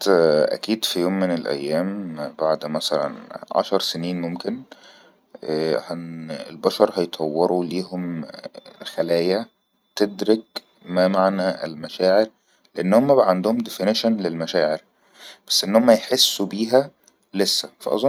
اكيد في يوم من الايام بعد مثلن ءءء عشر سنين ممكن البشر هيتوروا لهم خلايا تدرك ما معنى المشاعر لانهم بي عندهم دفينشن للمشاعر بس انهم يحسوا بيها لسه فأظن